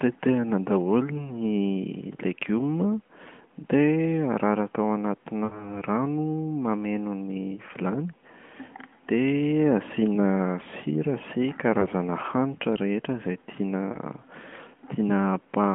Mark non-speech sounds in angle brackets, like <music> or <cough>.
tetehana daholo ny <hesitation> legioma an, dia <hesitation> araraka ao anatinà rano mameno ny <hesitation> vilany, dia asiana <hesitation> sira sy karazana hanitra rehetra izay tiana <hesitation> tiana